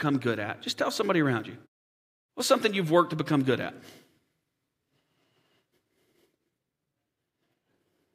become good at? Just tell somebody around you. What's something you've worked to become good at?